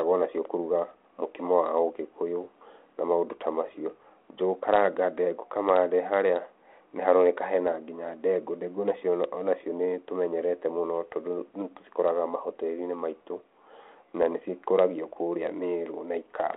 o nacio kũrũga mũkimo wa ũgĩkũyũ na maũndũ ta macio. Njũgu karanga, ndengũ kamande, harĩa nĩ haroneka hena nginya ndengũ. Ndengũ nacio o nacio nĩ tũmenyerete mũno tondũ nĩ tũcikoraga ma hotel i-inĩ maitũ na nĩ cikũragio kũrĩa Merũ na